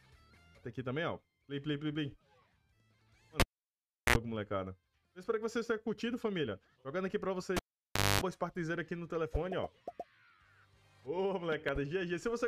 Até aqui também, ó. Play, play, play, play. Mano, jogo, molecada. Eu espero que vocês tenham curtido, família. Jogando aqui pra vocês Ball Spartan Zero aqui no telefone, ó. Ô, oh, molecada, GG. Se você